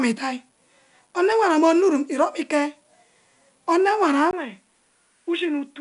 ídaí. anewana mme ornurum írumíke onewana ewe ushini